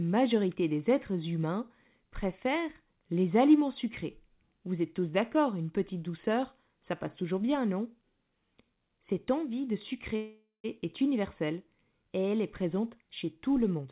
majorité des êtres humains préfèrent les aliments sucrés. Vous êtes tous d'accord, une petite douceur, ça passe toujours bien, non Cette envie de sucrer est universelle et elle est présente chez tout le monde.